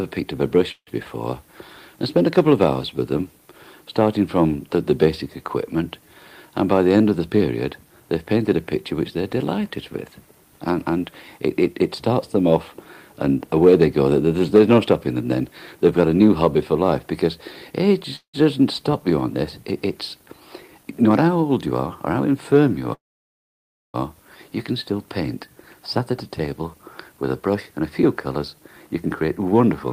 picked up a brush before, and spent a couple of hours with them, starting from the, the basic equipment. And by the end of the period, they've painted a picture which they're delighted with. And, and it, it, it starts them off and away they go. There's, there's, no stopping them then. They've got a new hobby for life because age doesn't stop you on this. It, it's no matter how old you are or how infirm you are, you can still paint. Sat at a table with a brush and a few colours, you can create wonderful